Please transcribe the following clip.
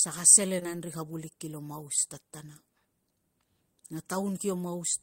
saka selen an na ri kavulik kilo maus tatana.